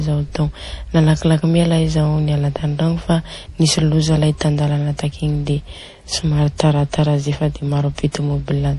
zaho tonga. Nalakilaky mi alay zaho Io niala tandragno fa nisy loza alay tandalana takagny de somary taratara ze fa maro be tomobile